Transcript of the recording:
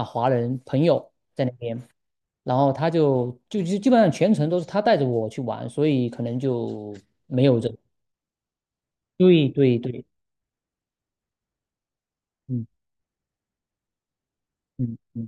华人朋友在那边，然后他就就就基本上全程都是他带着我去玩，所以可能就没有这个对对对，嗯嗯嗯